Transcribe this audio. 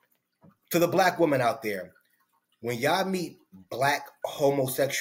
To the black woman out there, when y'all meet black homosexual